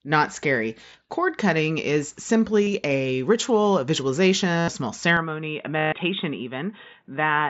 not scary. Cord cutting is simply a ritual, a visualization, small ceremony, a meditation, even that